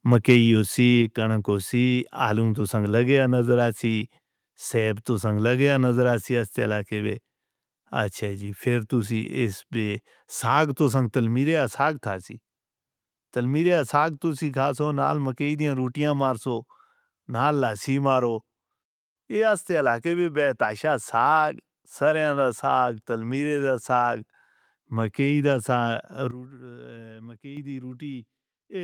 مکئیوں سی کانا کوسی آلو تو سنگ لگیا نظر آسی۔ سیب تو سنگ لگیا نظر آسی۔ اس علاقے وے اچھا جی پھر توسی اس پے ساگ تو سنگ تلمیرے آ ساگ تھا سی۔ تلمیرے آ ساگ توسی کھاسو نال مکئی دیاں روٹیاں مارسو نال لاسی مارو۔ یہ اس علاقے وے بی تائیدہ ساگ سرہاندا ساگ، تلمیرے دا ساگ، مکئی دا ساگ، مکئی دی روٹی۔ یہ تو سنگ